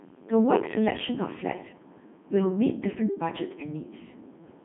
the wide selection of flats will meet different budget and needs